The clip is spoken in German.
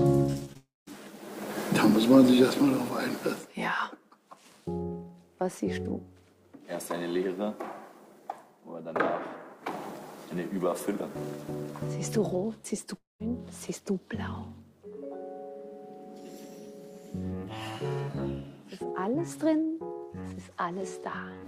Da muss man sich erstmal drauf einlassen. Ja. Was siehst du? Erst eine Leere oder danach eine Überfülle. Siehst du rot, siehst du grün, siehst du blau? Es ist alles drin, es ist alles da